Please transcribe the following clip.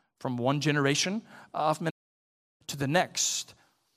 from one generation of to the next.